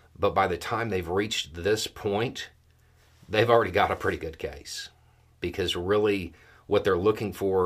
But by the time they've reached this point, they've already got a pretty good case. Because really, what they're looking for